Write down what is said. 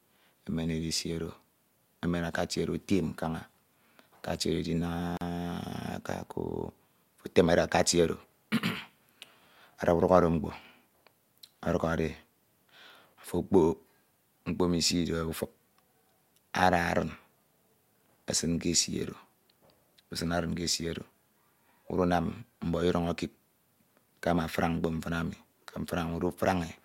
emen edesi oro, emen akati oro etem kaña, akati oro idina a a a aka ko, utemede akati oro ada udukhọde mkpo, ofo okpok mkpo emi iside ufik ada adin esinke esi oro, usin adinke esi oro, usunam mbọhọ ilduñ ekip ke mafrañ mkpo mfin emi ke mfin emi ulutrañ e